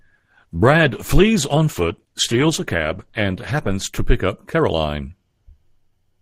Brad flees on foot, steals a cab and happens to pick up Caroline.